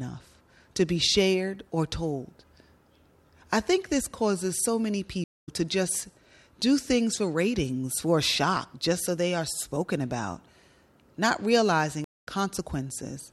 enough to be shared or told. I think this causes so many people to just do things for ratings, for a shock, just so they are spoken about, not realizing consequences